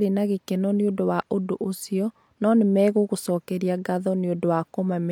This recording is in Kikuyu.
na gĩkeno nĩ ũndũ wa ũndũ ũcio, no nĩ megũgũcokeria ngatho nĩ ũndũ wa